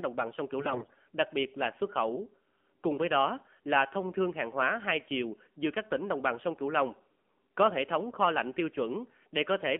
đồng bằng sông Cửu Long, đặc biệt là xuất khẩu. Cùng với đó là thông thương hàng hóa hai chiều giữa các tỉnh đồng bằng sông Cửu Long. Có hệ thống kho lạnh tiêu chuẩn để có thể